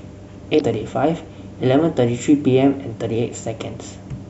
eight thirty five eleven thirty three P M and thirty eight seconds